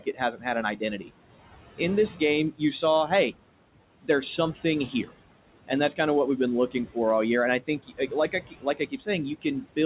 it hasn't had an identity. In this game, you saw, hey, there's something here, and that's kind of what we've been looking for all year. And I think, uh, like I like I keep saying, you can build